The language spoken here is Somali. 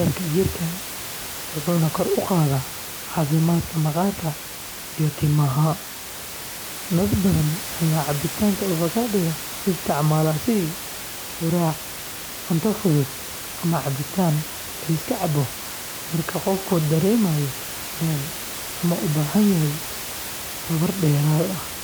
bararka jirka, wuxuuna kor u qaadaa caafimaadka maqaarka iyo timaha. Dad badan ayaa cabitaanka avocado-ga u isticmaala sidii quraac, cunto fudud, ama cabitaan la iska cabo marka qofku dareemayo daal ama u baahan yahay tamar dheeraad ah.